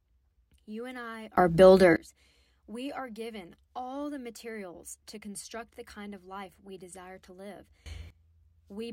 You and I are builders. We are given all the materials to construct the kind of life we desire to live. We